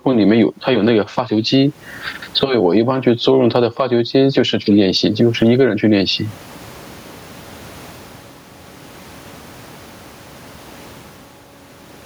部里面有他有那个发球机，所以我一般去租用他的发球机，就是去练习，就是一个人去练习。